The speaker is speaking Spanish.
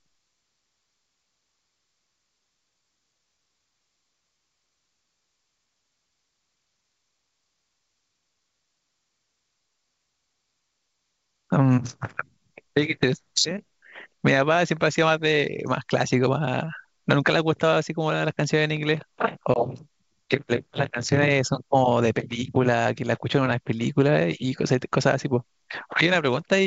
Um, oye, qué interesante. Mi papá siempre ha sido más de, más clásico, más, no, nunca le ha gustado así como las canciones en inglés. O que le- las canciones son como de película, que la escuchan en unas películas y cosas, cosas así, pues. hay una pregunta